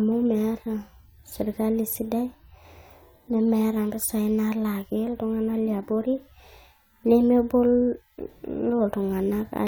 Amu meeta sirkali sidai nemeeta impisai nalaaki iltung'anak liabori nemeboloo iltung'anak